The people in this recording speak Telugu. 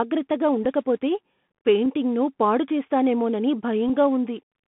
జాగ్రత్తగా ఉండకపోతే పెయింటింగ్ను పాడు చేస్తానేమోనని భయంగా ఉంది.